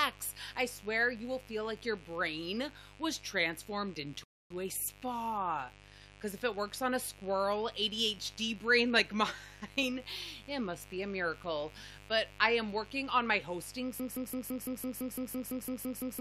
I swear you will feel like your brain was transformed into a spa. Because if it works on a squirrel ADHD brain like mine, it must be a miracle. But I am working on my hosting Lewis